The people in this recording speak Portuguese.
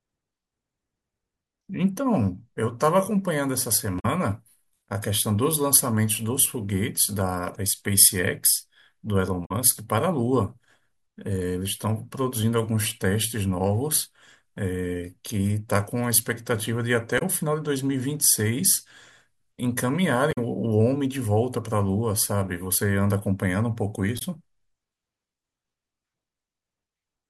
Então, eu estava acompanhando essa semana a questão dos lançamentos dos foguetes da, da SpaceX, do Elon Musk, para a Lua. Eles estão produzindo alguns testes novos, eh, que está com a expectativa de até o final de dois mil e e vinte e seis encaminharem o, o homem de volta para a Lua, sabe? Você anda acompanhando um pouco isso?